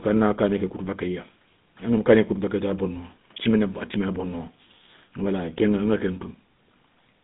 a na kané ké koutou bakéye angama kané ké koutou bakéya ta a bona, timé ŋa a timé na bonondina. wala kéŋa ŋa kentou.